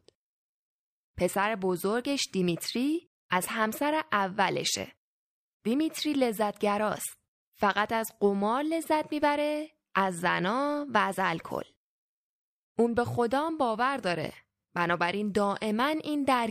پسر بزرگش دیمیتری از همسر اولشه. دیمیتری لذتگراست. فقط از قمار لذت میبره از زنا و از الکل. اون به خدام باور داره. بنابراین دائما این